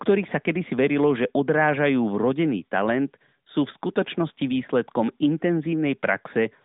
ktorých sa kedysi verilo, že odrážajú vrodený talent, sú v skutočnosti výsledkom intenzívnej praxe